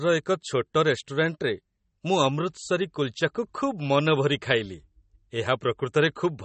ଏକ ଛୋଟ ରେଷ୍ଟୁରାଣ୍ଟରେ ମୁଁ ଅମୃତସରୀ କୁଲ୍ଚାକୁ ଖୁବ୍ ମନଭରି ଖାଇଲି। ଏହା ପ୍ରକୃତରେ ଖୁବ୍